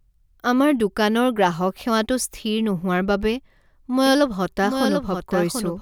আমাৰ দোকানৰ গ্ৰাহক সেৱাটো স্থিৰ নোহোৱাৰ বাবে মই অলপ হতাশ অনুভৱ কৰিছোঁ।